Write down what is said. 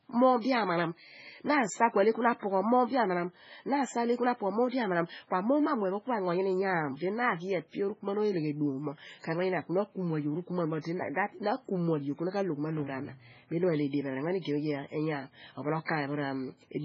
di amanam ku amum mo amuen pho ku agho yina iyaam di na ghi epe rukumuan eleghedum mo ke gho ina ku na kumuan yogh ku na ka loghoma loor ana memdi na me leh re regho agey oye iyaam ophon okaany opho edien